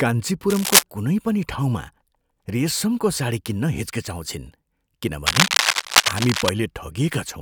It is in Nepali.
कान्चीपुरमको कुनै पनि ठाउँमा रेसमको साडी किन्न हिचकिचाउँछिन् किनभने हामी पहिले ठगिएका छौँ।